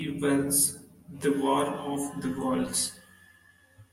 Wells' "The War of the Worlds".